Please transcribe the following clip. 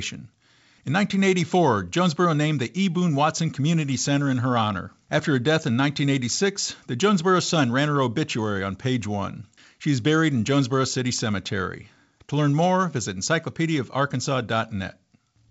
In 1984, Jonesboro named the E. Boone Watson Community Center in her honor. After her death in 1986, the Jonesboro Sun ran her obituary on page one. She's buried in Jonesboro City Cemetery. To learn more, visit encyclopediaofarkansas.net.